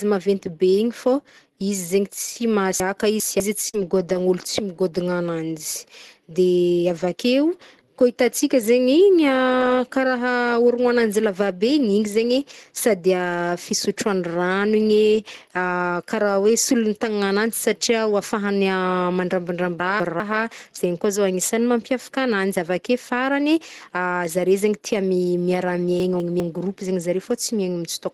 maventy be iny fô izy zegny tsy masiàka, izy tsy mingodagna olo, tsy mingodagna nananjy avakeo kô hitantsika zegny karaha oroananjy lava be igny zegny sady fisotroany rano igny kara hoe solon-tagnananjy satria oafahany mandrambiramby raha, zegny koa zao anisany mampiavaka agnanjy, avake farany, zare zegny tia mi- miara miena- miena en groupe zegny zare fô tsy miena